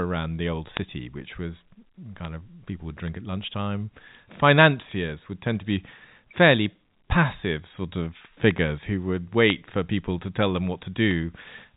around the old city, which was kind of people would drink at lunchtime. Financiers would tend to be fairly passive sort of figures who would wait for people to tell them what to do